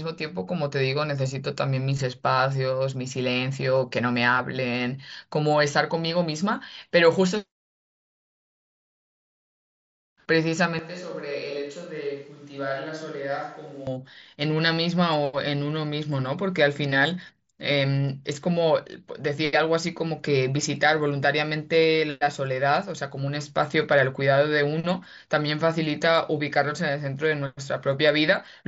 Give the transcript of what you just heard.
mismo tiempo, como te digo, necesito también mis espacios, mi silencio, que no me hablen, como estar conmigo misma. Pero justo precisamente sobre el hecho de cultivar la soledad como en una misma o en uno mismo, ¿no? Porque al final em, es como decir algo así como que visitar voluntariamente la soledad, o sea, como un espacio para el cuidado de uno, también facilita ubicarnos en el centro de nuestra propia vida,